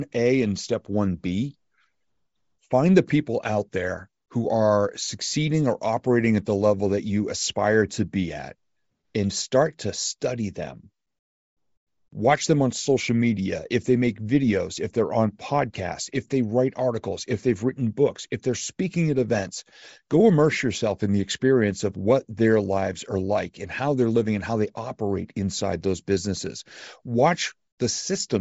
1A and step 1B, find the people out there who are succeeding or operating at the level that you aspire to be at and start to study them watch them on social media, if they make videos, if they're on podcasts, if they write articles, if they've written books, if they're speaking at events, go immerse yourself in the experience of what their lives are like and how they're living and how they operate inside those businesses. Watch the systems